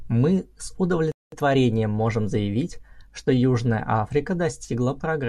Мы с удовлетворением можем заявить, что Южная Африка достигла